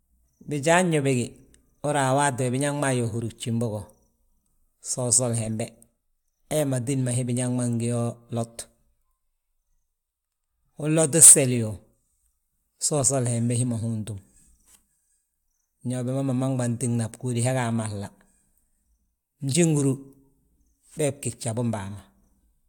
Bijaan yo bége, uhúri yaa, biñaŋ ma yo húri gjimbo go, sosol hembe hee ma tídi hi biñaŋ ma ngi yo lot. Unloti gseli yoo, selu usoli hembe hi ma hi untúm, ño bi ma maman ɓaŋ tina a bgúudi, he ga a mahla. Bjinguru bee bgí gjaabum bàa ma,